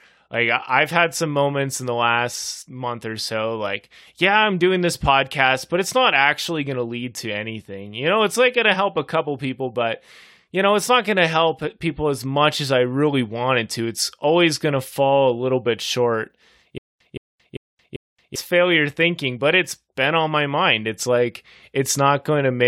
Like I've had some moments in the last month or so, like, yeah, I'm doing this podcast, but it's not actually going to lead to anything. You know, it's like going to help a couple people, but you know, it's not going to help people as much as I really wanted to. It's always going to fall a little bit short, you failure thinking, but it's been on my mind. It's like, it's not going to